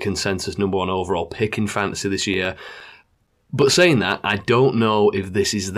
consensus number one overall pick in fantasy this year. But saying that, I don't know if this is